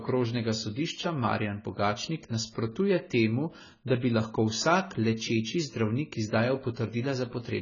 okrožnega sodišča Marjan Pogačnik nasprotuje temu, da bi lahko vsak lečeči zdravnik izdajal potrdila za potrebe